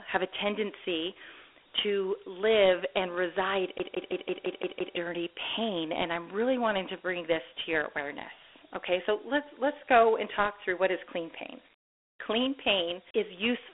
have a tendency to live and reside dirty pain. And I'm really wanting to bring this to your awareness. Okay, so let's let's go and talk through what is clean pain. Clean pain is useful